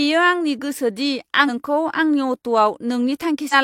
बेयो आंनि गोसो दि आं नोंखौ आंनि अट'आव नोंनि थांखिसिम ना